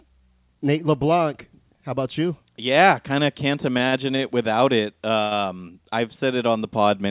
Nate LeBlanc, how about you? Yeah, kind of can't imagine it without it. Um, I've said it on the pod many